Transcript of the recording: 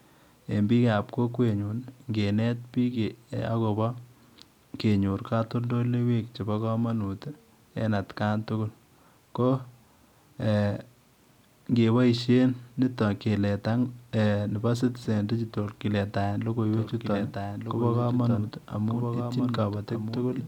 en biik ab kokwet nyuun ingeneet biik ago bo konyoor katoltoleweek che bo kamanut en at khan tugul, ko eh ingebaishen koroi bo [citizen digital] keletaen logoiwek chutoon kobaa kamanut amun ityiin kabatiik tugul ii